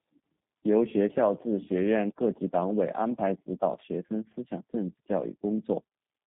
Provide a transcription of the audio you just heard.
由学校至学院各级党委安排指导学生思想政治教育工作。